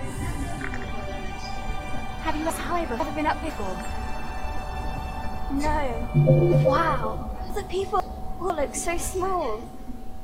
Have you ever been up this high before? No. Wow. All the people look so small.